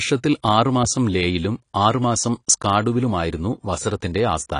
വർഷത്തിൽ ആറ് മാസം ലേയിലും ആറ് മാസം സ്കാർഡുവിലും ആയിരുന്നു വസറത്തിന്റെ ആസ്ഥാനം.